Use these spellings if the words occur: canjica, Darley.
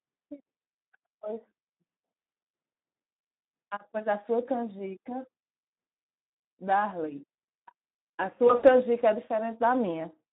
Pois, a, pois a sua canjica, Darley. A sua canjica é diferente da minha.